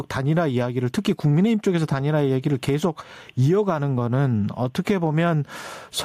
단일화 이야기를 특히 국민의힘 쪽에서 단일화 이야기를 계속 이어가는 거는 어떻게 보면